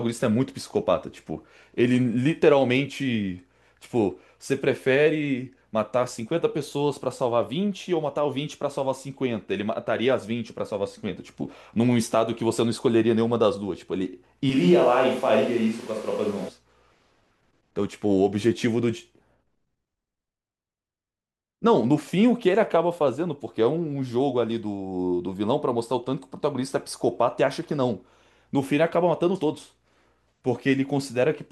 é muito psicopata. Tipo, ele literalmente. Tipo, você prefere matar 50 pessoas pra salvar 20 ou matar o 20 pra salvar cinquenta Ele mataria as 20 pra salvar cinquenta Tipo, num estado que você não escolheria nenhuma das duas. Tipo, ele iria lá e faria isso com as próprias mãos. Então, tipo, o objetivo do, Não, no fim, o que ele acaba fazendo, porque é um, um jogo ali do, do vilão pra mostrar o tanto que o protagonista é psicopata e acha que não. No fim, ele acaba matando todos, porque ele considera que pra